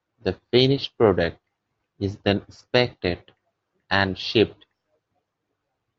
The finished product is then inspected and shipped.